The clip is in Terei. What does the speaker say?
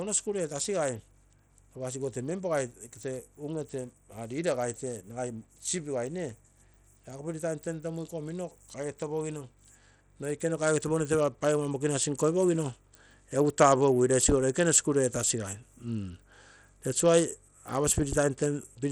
tono skul etasigai. Lopa sigo member gai nogo chief gai, ako free time tentemungu iko minno noikeino kaigotopogino ougomma mokinasi nkoipogino egu tapuogigui ree sigo loikene skul etasigai thats apoo free